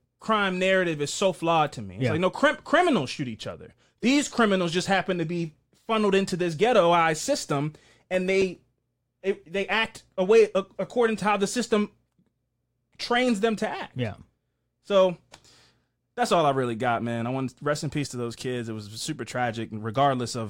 crime narrative is so flawed to me. It's yeah. like no criminals shoot each other. These criminals just happen to be funneled into this ghettoized system, and they it, they act away according to how the system trains them to act. Yeah. So that's all I really got, man. I want rest in peace to those kids. It was super tragic, regardless of